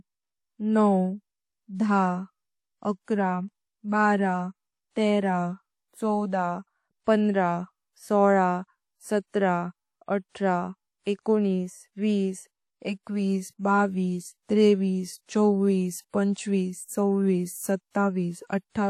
नव, दहा, अकरा, बारा, तेरा, चौद, पंधरा, सोल, सत्रा, अठरा, एकोनिस, वीस, एकविस, बाविस, तेविस, चव्विस, पंचविस, सव्विस, सत्ताविस, आठविस,